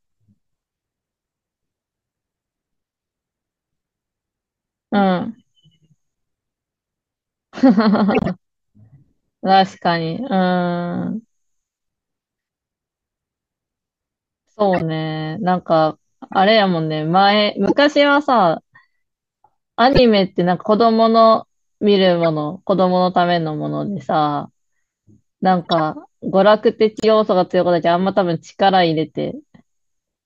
うん。確かに。うーん。そうね。なんか、あれやもんね。前、昔はさ、アニメってなんか子供の見るもの、子供のためのものでさ、なんか、娯楽的要素が強くなっちゃあんま多分力入れて